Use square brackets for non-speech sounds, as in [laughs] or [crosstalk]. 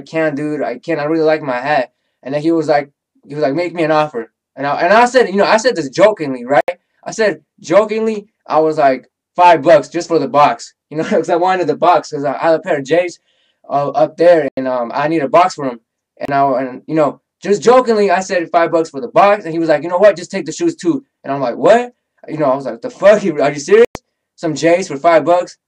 can't, dude. I can't. I really like my hat. And then he was like, he was like, make me an offer. And I, and I said, you know, I said this jokingly, right? I said jokingly, I was like, five bucks just for the box, [laughs] you know, because I wanted the box because I, had a pair of J's uh, up there and um, I need a box for them. And I, and you know, just jokingly, I said five bucks for the box, and he was like, you know what, just take the shoes too. And I'm like, what? You know, I was like, the fuck, are you serious? Some J's for five bucks?